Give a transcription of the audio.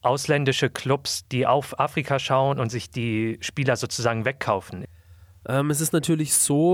ausländische Clubs, die auf Afrika schauen und sich die Spieler sozusagen wegkaufen? Ähm, es ist natürlich so,